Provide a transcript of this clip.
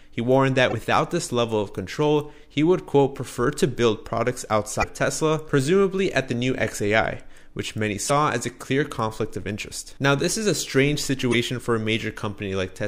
He warned that without this level of control, he would, quote, prefer to build products outside of Tesla, presumably at the new XAI which many saw as a clear conflict of interest. Now, this is a strange situation for a major company like